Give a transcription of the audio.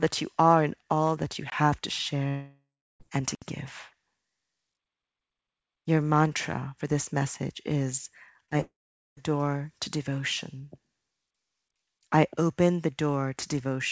that you are, in all that you have to share and to give. Your mantra for this message is I door to devotion. I open the door to